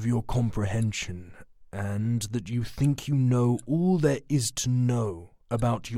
of your comprehension, and that you think you know all there is to know about